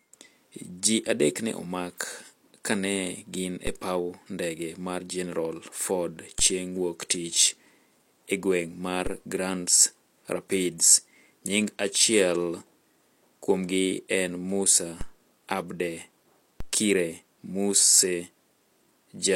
Ji adek ne omak ka ne gin e paw ndege mar General Ford chieng' wuok tich e gweng' mar Grands Rapids, nying achiel kuomgi en Musa Abdekire Muse ja